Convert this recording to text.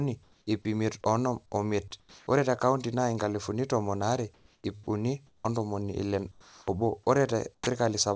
ip imiet oonom oimiet, ore te county naa inkalifuni tomon aare ip uni ontomoni ile oobo ore te sirkali sapuk